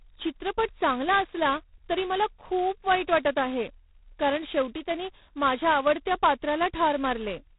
चित्रपट चांगला असला तरी मला खूप वाईट वाटत आहे कारण शेवटी त्यांनी माझ्या आवडत्या पात्राला ठार मारले.